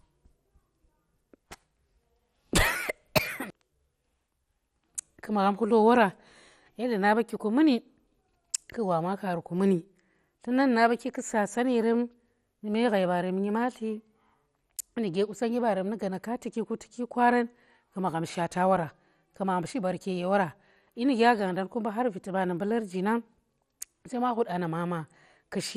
inang na baki tu sa san ndi me ghai barem nyimatli ndike ƙusan gi ku barem ndi gana katikki ku tuki kwaran tu magham shi barke yawara kyi ndike a gandang mbu har mbu viti ɓanda mbu larji nang chema hut ana mama ku